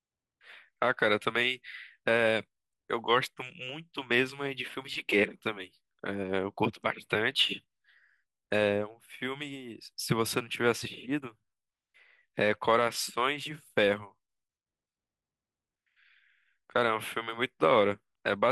Ah, cara, eu também. é, eu gosto muito mesmo é de filmes de guerra também. É, eu curto bastante. É um filme, se você não tiver assistido. É Corações de Ferro. Cara, é um filme muito da hora. É